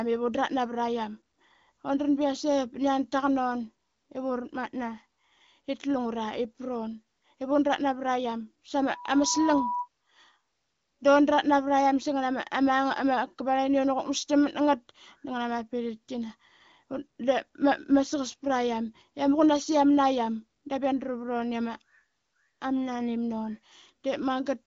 i un drat navra yam. Undran ba yase da nani yana taqan una ivurat matna ip ta lungra vrun ivundrat navra yam sama slang. dun drat navra yam sama kabalaqina una quk mastam ngat da ngana ma pilptkina. Dep ma saqas prayam i ama qunas i yam na iv yandra vrun i ama nanim nun. De magat